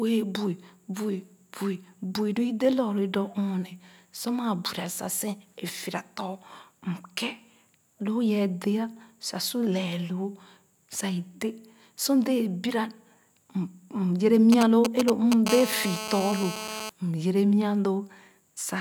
wɛɛ bui bui bui bui lo i dee lorre dɔ ɔɔne sor maa bura sa seh ee fiira for m kɛ loo yeeh alɛɛ ah sa su lɛɛ loo sa i bek sor dɛɛ bira m yere mia loo sa